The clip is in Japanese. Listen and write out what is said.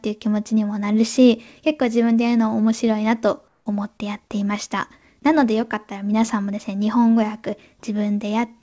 ていう気持ちにもなるし、結構自分でやるの面白いなと思ってやっていました。なのでよかったら皆さんもですね、日本語訳自分でやっ